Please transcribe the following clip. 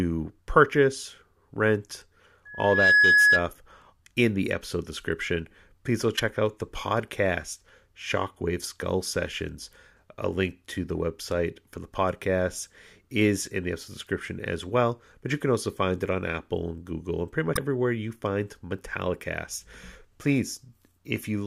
to purchase, rent, all that good stuff in the episode description. Please also check out the podcast, Shockwave Skull Sessions, a link to the website for the podcast is in the episode description as well. But you can also find it on Apple and Google and pretty much everywhere you find Metallicast. Please, if you